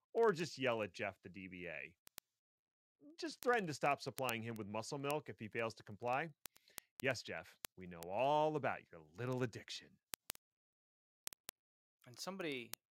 or just yell at Jeff, the DBA. Just threaten to stop supplying him with muscle milk if he fails to comply. Yes, Jeff, we know all about your little addiction. And somebody